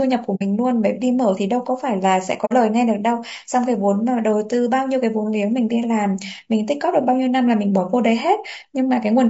nhập của mình luôn bởi đi mở thì đâu có phải là sẽ có lời ngay được đâu. Xong cái vốn mà đầu tư bao nhiêu cái vốn liếng mình đi làm, mình tích cóp được bao nhiêu năm là mình bỏ vô đấy hết nhưng mà cái nguồn